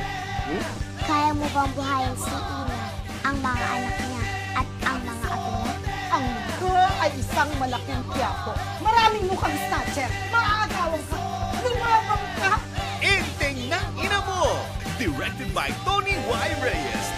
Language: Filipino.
Hmm? Kaya mo bang buhayin si Ina, ang mga anak niya at ang mga apo niya? Ang mundo ay isang malaking kiyapo. Maraming mukhang snatcher. Maaagawang ka. Lumabang ka. Inteng ng ina mo! Directed by Tony Y. Reyes.